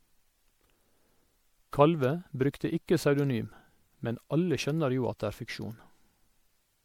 Kalvø brukte ikke pseudonym, men alle skjønner jo at det er fiksjon.